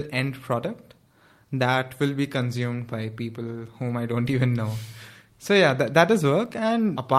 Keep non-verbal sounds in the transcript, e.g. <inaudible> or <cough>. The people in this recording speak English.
end product that will be consumed by people whom I don't <laughs> even know. So, yeah, that, that is work. And apart